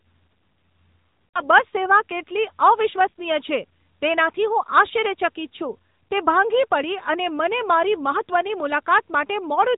બસ સેવા કેટલી અવિશ્વસનીય છે, તેનાથી હું આશ્ચર્યચકિત છું. તે ભાંગી પડી અને મને મારી મહત્ત્વની મુલાકાત માટે મોડું